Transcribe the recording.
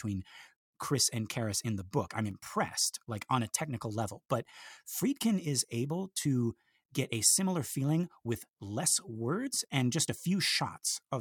between Chris and Karras in the book. I'm impressed, like on a technical level. But Friedkin is able to get a similar feeling with less words and just a few shots of